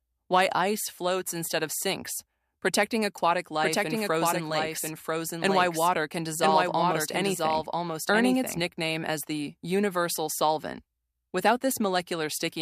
why ice floats instead of sinks, protecting aquatic life in frozen lakes, and why water can dissolve almost anything, earning its nickname as the universal solvent. Without this molecular stickiness,